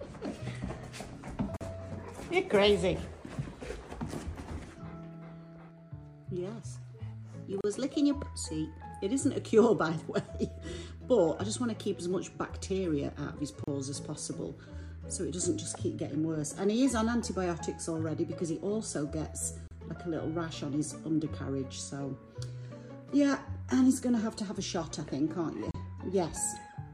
You're crazy. Yes. You was licking your pussy. It isn't a cure, by the way, but I just want to keep as much bacteria out of his pores as possible so it doesn't just keep getting worse. And he is on antibiotics already because he also gets like a little rash on his undercarriage. So yeah, and he's going to have to have a shot, I think, aren't you? Yes.